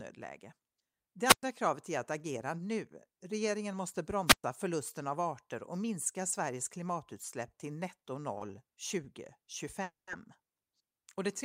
klimatnödläge. Det andra kravet är att agera nu. Regeringen måste bromsa förlusten av arter och minska Sveriges klimatutsläpp till netto noll 2025. Och det